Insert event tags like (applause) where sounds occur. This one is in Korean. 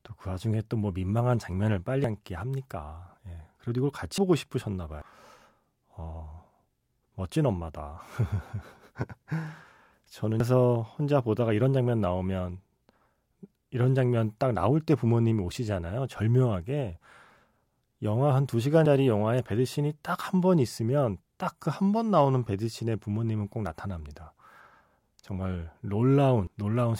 또 그 와중에 또 뭐 민망한 장면을 빨리 감기 합니까? 예. 그래도 이걸 같이 보고 싶으셨나 봐요. 어, 멋진 엄마다. (laughs) 저는 집에서 혼자 보다가 이런 장면 나오면 이런 장면 딱 나올 때 부모님이 오시잖아요. 절묘하게 영화 한 두시간짜리 영화에 배드신이 딱 한 번 있으면 딱 그 한 번 나오는 배드신에 부모님은 꼭 나타납니다. 정말 놀라운 놀라운